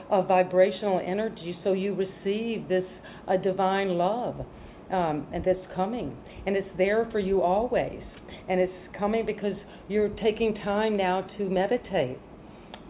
uh, vibrational energy so you receive this uh, divine love. Um, and that's coming. And it's there for you always. And it's coming because you're taking time now to meditate